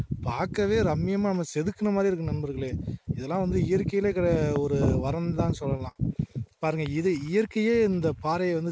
பார்க்கவே ரம்மியமாக நம்ம செதுக்கின மாதிரி இருக்குது நண்பர்களே இதெல்லாம் வந்து இயற்கையிலே கிட ஒரு வரம் தான் சொல்லலாம் பாருங்கள் இது இயற்கையே இந்த பாறையை வந்து